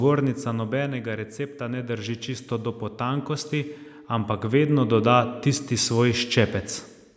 sogovornica nobenega recepta ne drži čisto do potankosti, ampak vedno doda tisti svoj ščepec.